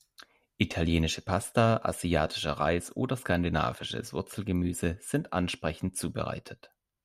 Italienische Pasta, asiatischer Reis oder skandinavisches Wurzelgemüse sind ansprechend zubereitet.